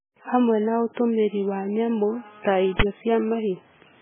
hamwe na ũtũmĩri wa nyamũ ta irio cia mahiũ.